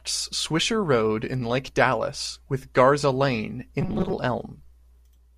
Swisher Road in Lake Dallas with Garza Lane in Little Elm.